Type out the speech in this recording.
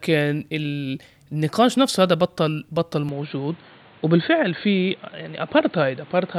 ولكن النقاش نفسه هذا بطل بطل موجود وبالفعل في يعني ابارتهايد ابارتهايد